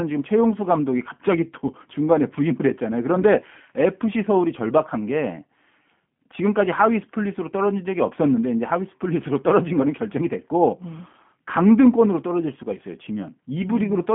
지금 최용수 감독이 갑자기 또 중간에 부임을 했잖아요. 그런데 네. 음. FC 서울이 절박한 게 지금까지 하위 스플릿으로 떨어진 적이 없었는데 이제 하위 스플릿으로 떨어진 거는 결정이 됐고 네. 강등권으로 떨어질 수가 있어요. 지면 2부 리그로